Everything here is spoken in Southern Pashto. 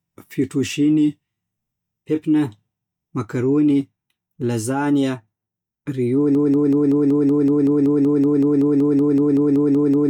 فېټوشيني پېنه ماکاروني لزانيه رويولي